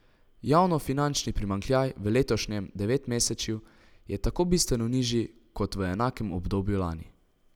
Javnofinančni primanjkljaj v letošnjem devetmesečju je tako bistveno nižji kot v enakem obdobju lani.